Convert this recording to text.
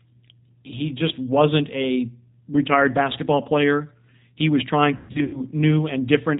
he just wasn't a retired basketball player. He was trying to do new and different